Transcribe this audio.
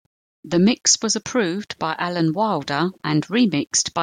The mix was approved by Alan Wilder and re-mixed by